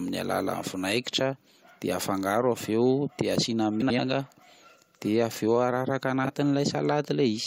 amin'ny alalan'ny vinaigitra dia asina menaka de aveo araraka anatin' ilay salady le izy.